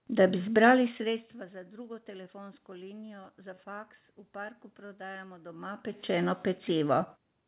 Da bi zbrali sredstva za drugo telefonsko linijo, za faks, v parku prodajamo doma pečeno pecivo.